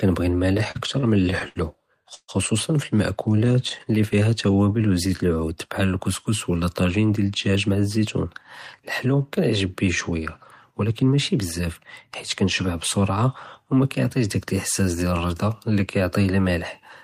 כּנְבְּעִי אֶלמַאלֵח כְּתַר מן אֶלחְלוּ, חְ'צוּסַאן פִי אֶלמאַכּוּלאת לִי פִיהַא אֶלתַּוַאבֶּל וּזִית אֶלעוּד בּחַאל אֶלכְּסְכְּס ולא טַאגִ׳ין דִיַאל אֶלגַ׳אז׳ מעַא זִיתוּן, אֶלחְלוּ כִּיעְ׳גְ׳בּ בִּיה שׁוּיַא, ולכּן מאשִי בּזַאפ חִית כּנְשְׁבַּע בִּסְרְעַה וּמא כִּיעְטִיש דַאק אֶלאִחְסַאס דִיַאל אֶלרְדַ׳א לִי כִּיעְטִיה אֶלמַאלֵח,